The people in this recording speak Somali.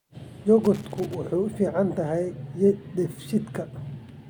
Yogurtu waxay u fiican tahay dheefshiidka.